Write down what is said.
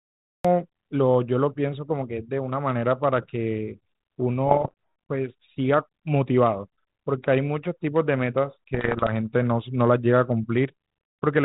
como lo, yo lo pienso como que es de una manera para que uno pues siga motivado, porque hay muchos tipos de metas que la gente no, s- no las llega a cumplir porque